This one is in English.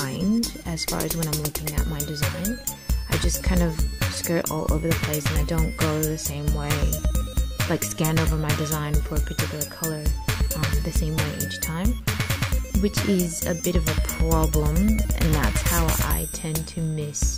mind as far as when I'm looking at my design. I just kind of skirt all over the place and I don't go the same way, like scan over my design for a particular color um, the same way each time which is a bit of a problem, and that's how I tend to miss